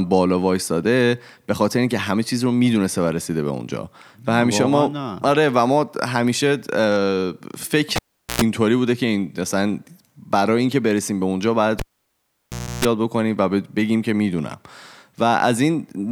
بالا وایستاده به خاطر اینکه همه چیز رو میدونسته و رسیده به اونجا و همیشه ما آره و ما همیشه فکرمون اینطوری بوده که این مثلا برای اینکه برسیم به اونجا باید زیاد بکنیم و بگیم که میدونم و از این